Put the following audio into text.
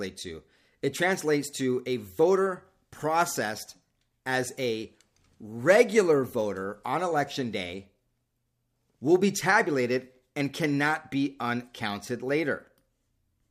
to? It translates to a voter processed as a regular voter on election day will be tabulated and cannot be uncounted later.